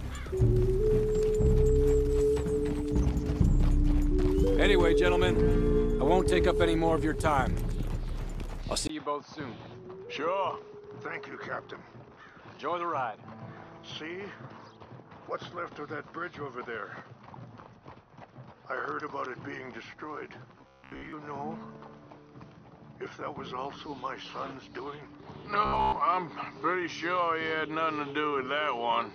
Anyway, gentlemen, I won't take up any more of your time. I'll see you both soon. Sure. Thank you, Captain. Enjoy the ride. See? What's left of that bridge over there? I heard about it being destroyed. Do you know if that was also my son's doing? No, I'm pretty sure he had nothing to do with that one.